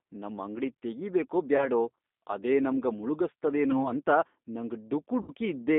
ನಮ್ ಅಂಗ್ಡಿ ತೆಗಿಬೇಕೊ ಬ್ಯಾಡೊ, ಅದೇ ನಮ್ಗ ಮುಳಗಸ್ತದೇನೂ ಅಂತ ನಂಗ್ ಡುಕುಡುಕಿ